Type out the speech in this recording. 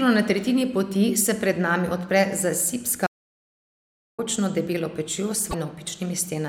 na tretjini poti se pred nami odpre Zasipska mogočno Debelo pečjo s navpičnimi stenami.